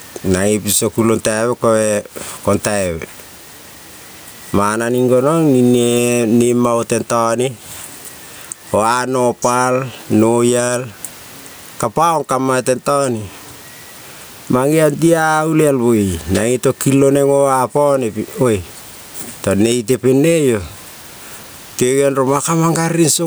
na-e piso kulol ta-ve koe kanta-ve, mana ning gonong ning ne nem-ma o tentone o- a- nopal noial ka paong kama tentone, mangeon ti-a olial moi na-eto kilo neng o-apone tong ne tepeno io, geviong rong manga ka mang-gariring